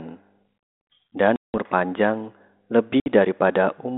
dan umur panjang lebih daripada